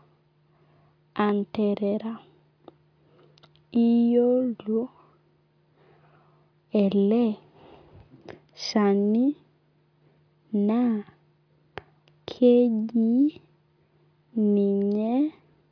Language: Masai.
anterera. Iyiolo ele shani naa keji ninye